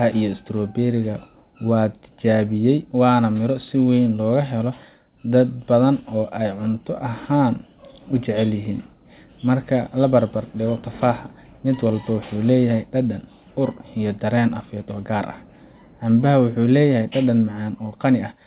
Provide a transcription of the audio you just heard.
iyo strawberries ga waa la tijaabiyaa, waana miro si weyn looga helo dad badan oo ay cunto ahaan u jecel yihiin. Marka la barbar dhigo tufaaxa, mid walba wuxuu leeyahay dhadhan, ur, iyo dareen afeed oo gaar ah. Cambaha wuxuu leeyahay dhadhan macaan oo qani ah,